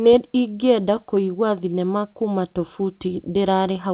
Nĩ ingĩenda kũigua thinema kuma tobutĩ ndĩrare hau